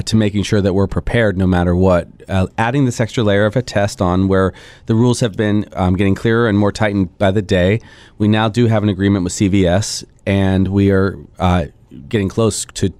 to making sure that we're prepared no matter what. Uh, adding this extra layer of a test on where the rules have been um, getting clearer and more tightened by the day, we now do have an agreement with CVS, and we are uh, getting close to